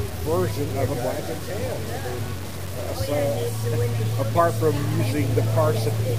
version of a black and tan. I mean, uh, so, apart from using the parson